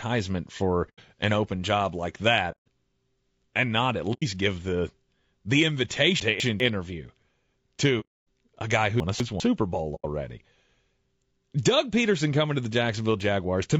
advertisement for an open job like that, and not at least give the the invitation to interview to a guy who's won a Super Bowl already. Doug Pederson coming to the Jacksonville Jaguars to